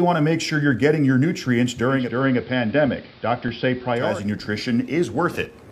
want to make sure you're getting your nutrients during a pandemic. Doctors say prioritizing nutrition is worth it.